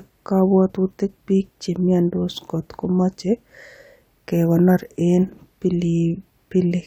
kapwotutik biik che miondos kot komache kekonor en pilipilik